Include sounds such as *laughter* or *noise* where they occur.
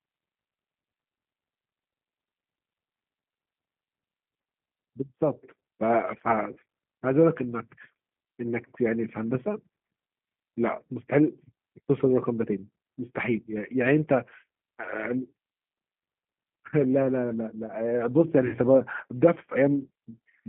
بالظبط ف... ف... عايز اقول لك انك انك يعني في هندسة لا مستحيل توصل للرقم ده تاني مستحيل يعني يعني انت آه، *laughs* لا لا لا لا آه، بص يعني هتبقى ده في ايام